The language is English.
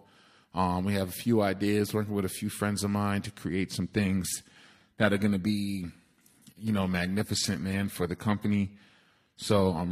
Um, we have a few ideas, working with a few friends of mine to create some things that are going to be, you know, magnificent, man, for the company. So I'm